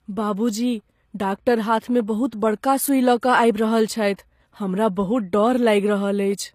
बाबूजी, डाक्टर हाथमे बहुत बड़का सुई लऽ कऽ आबि रहल छथि। हमरा बहुत डर लागि रहल अछि।